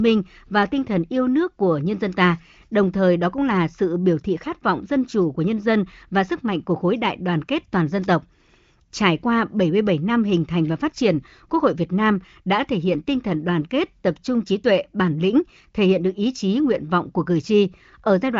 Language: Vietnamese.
Minh và tinh thần yêu nước của nhân dân ta. Đồng thời đó cũng là sự biểu thị khát vọng dân chủ của nhân dân và sức mạnh của khối đại đoàn kết toàn dân tộc. Trải qua 77 năm hình thành và phát triển, Quốc hội Việt Nam đã thể hiện tinh thần đoàn kết, tập trung trí tuệ, bản lĩnh, thể hiện được ý chí nguyện vọng của cử tri, ở giai